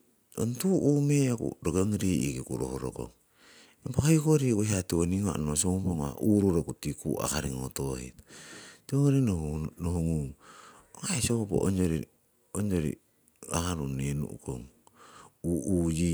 ong tuu umee'ku ongi ri'ki kurohorokong, impa hoiko riku hiya tiwoning ngawah uroroku tii kuu aaringo tohetong. Tiwongori nohungong ong aii sopo onyori aarung nee nu'kong huhu yii